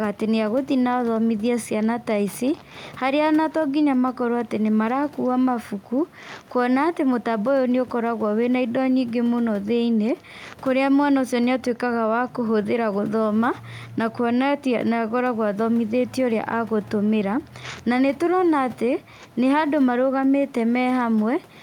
atĩ nĩ egũthiĩ na athomithie ciana ici, harĩa ona tonginya makorwo atĩ nĩ marakua mabuku. Kuona atĩ mũtambo ũyũ nĩ ũkoragwo wĩna indo nyingĩ thĩiniĩ, kũrĩa mwana ũcio atuĩkaga wa kũhũthĩra gũthoma. Na kuona atĩ ona akoragwo athomithĩtio ũrĩa agũtũmĩra. Na nĩ tũrona atĩ nĩ handũ marũgamĩte me hamwe